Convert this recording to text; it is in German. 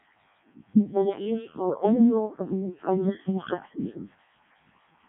Mit seiner Ehefrau Eleanor verbindet Heinrich eine Hassliebe.